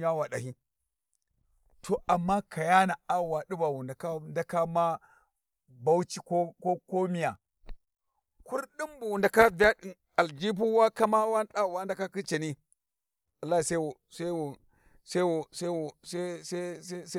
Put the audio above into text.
yawa dahyi. To amma kaya na –a waɗiva wu ndaka ndaka ma Bauchi ko ko miya kurdi bu wu ndaka vya ɗi aljipu wa kama wa ɗa wa ndaka khin cani wallahi sai wo sai wo sai wo sai sai sai